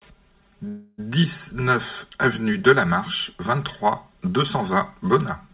dix-neuf avenue de la Marche, vingt-trois, deux cent vingt, Bonnat